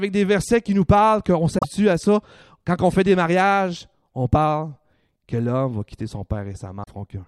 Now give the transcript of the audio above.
avec des versets qui nous parlent, qu'on s'habitue à ça. Quand on fait des mariages, on parle que l'homme va quitter son père et sa mère, feront qu'un.